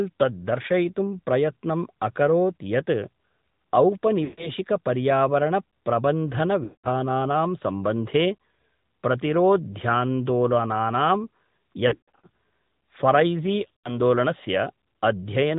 तत् दर्शयितुं प्रयत्नम् अकरोत् यत् औपनिवेशिकपर्यावरणप्रबन्धनविधानानां सम्बन्धे प्रतिरोध्यान्दोलनानां, यथा फ़रैज़ीआन्दोलनस्य, अध्ययनं